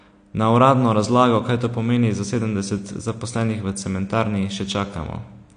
Na uradno razlago, kaj to pomeni za sedemdeset zaposlenih v cementarni, še čakamo.